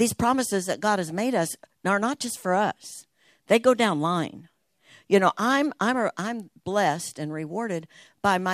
these promises that God has made us, are not just for us, they go down line. You know, I'm, I'm, a, I'm blessed and rewarded by my